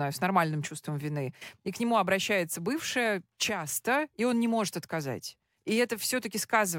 знаю, с нормальным чувством вины, и к нему обращается бывшая часто, и он не может отказать. И это все-таки